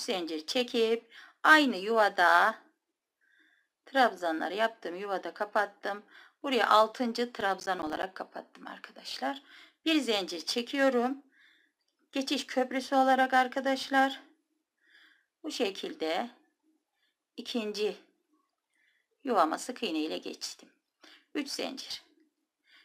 zincir çekip aynı yuvada trabzanları yaptım yuvada kapattım. Buraya 6. trabzan olarak kapattım arkadaşlar. Bir zincir çekiyorum. Geçiş köprüsü olarak arkadaşlar bu şekilde ikinci yuvama sık iğne ile geçtim. 3 zincir.